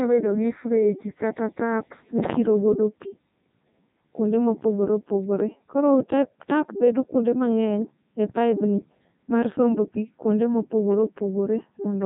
bedo gi freji kata tap mikiro godo pii kuonde mopogore opogore, koro tap bedo ekuonde mang'eny e pipe ni mar sombo pii kuonde mopogore opogore mondo